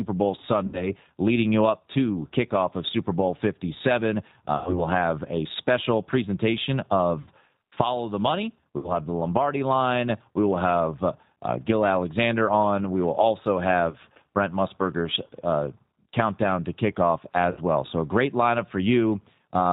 Bowl Sunday, leading you up to kickoff of Super Bowl 57. Uh, have a special presentation of Follow the Money. We have the Lombardi line. We will have uh, uh Gill Alexander on. We will also have Brent Musburger's uh, countdown to kickoff as well. So, a great lineup for you